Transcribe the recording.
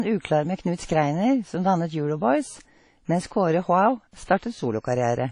uklar med Knut Schreiner, som dannet Euroboys, mens Kåre Joao startet solokarriere.